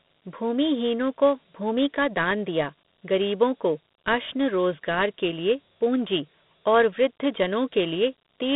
भूमिहीनों को भूमि का दान दिया, गरीबों को, अश्न रोज़गार के लिए, पूंजी, और वृद्धजनों के लिए,